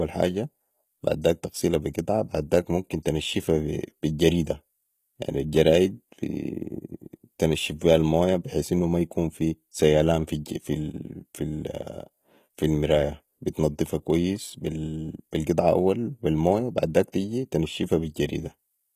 حاجه بعداك تغسلا بي قطعة بعداك ممكن تنشفا بي الجريدة يعني الجرائد تنشف بيها المويه بحيث انو مايكون في سيلان في المرايه بتنضفا كويس بي القطعه اول وبي المويه بعداك تجي تنشفا بي الجريدة